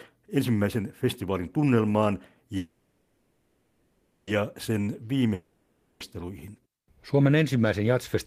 ensimmäisen festivaalin tunnelmaan ja sen viime valmisteluihin. Suomen ensimmäisen jatsfestivaalin